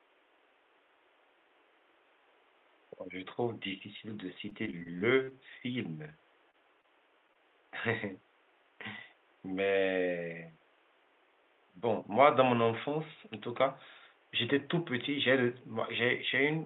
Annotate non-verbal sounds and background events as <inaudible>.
je trouve difficile de citer le film. <laughs> Mais bon, moi, dans mon enfance, en tout cas, j'étais tout petit, j'ai le- moi, j'ai j'ai une,